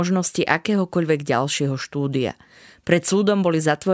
možnosti akéhokoľvek ďalšieho štúdia. Pred súdom boli zatvorení